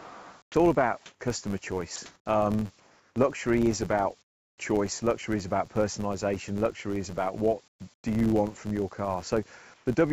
all about customer choice. Um, luxury is about choice. Luxury is about personalisation. Luxury is about what do you want from your car. So the